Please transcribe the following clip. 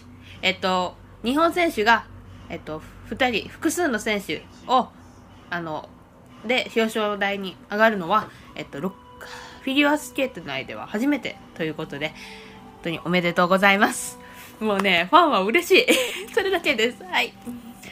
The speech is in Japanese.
えっ、と日本選手がえっ、と2人複数の選手をあので表彰台に上がるのは、えっと、フィギュアスケート内では初めてということで本当におめでとうございますもうねファンは嬉しい それだけですはい